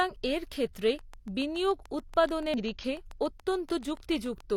এর ক্ষেত্রে বিনিয়োগ উৎপাদনের নিরিখে অত্যন্ত যুক্তিযুক্ত।